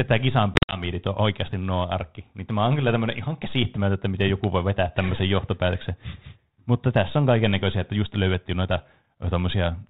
tämä Gisan pyramidit on oikeasti nuo arkki. Niin tämä on kyllä tämmöinen ihan käsittämätöntä, miten joku voi vetää tämmöisen johtopäätöksen. Mutta tässä on kaiken näköisiä, että just löydettiin noita tämmöisiä